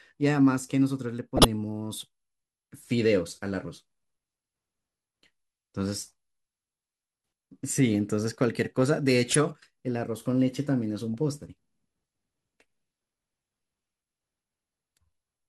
y además que nosotros le ponemos fideos al arroz. Entonces, sí, entonces cualquier cosa. De hecho, el arroz con leche también es un postre.